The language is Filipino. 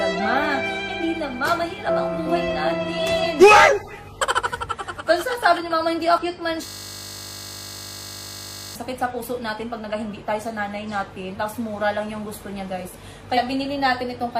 ma? Hindi na, ma. Mahirap ang buhay natin. Kasi sabi ni mama, hindi oh, cute man siya, masakit sa puso natin pag nagahindi tayo sa nanay natin. Tapos mura lang yung gusto niya, guys. Kaya binili natin itong